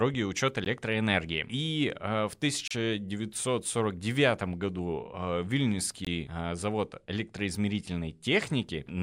строгий учет электроэнергии. И а, в 1949 году а, Вильнюсский завод электроизмерительного строительной техники